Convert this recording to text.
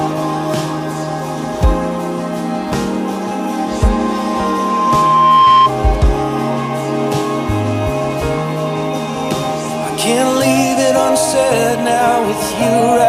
can't leave it unsaid now with you